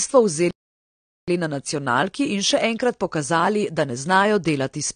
vzeli na nacionalki in še enkrat pokazali, da ne znajo delati